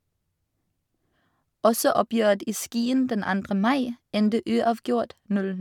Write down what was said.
Også oppgjøret i Skien den 2. mai endte uavgjort, 0-0.